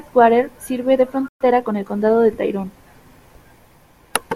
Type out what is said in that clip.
Blackwater sirve de frontera con el Condado de Tyrone.